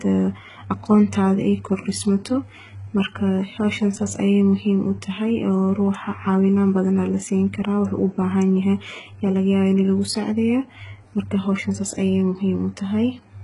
ruuxa cawinaad badan ayaa lasiini karaa.